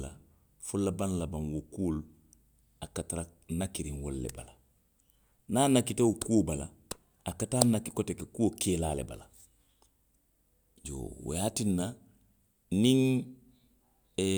la, fo labaŋ labaŋo wo kuolu, a ka tara nakkiriŋ wolu le bala. Niŋ a nakkita wo kuo bala. a ka taa nakki koteke kuokee laa le bala. Iyoo wo ye a tinna niŋ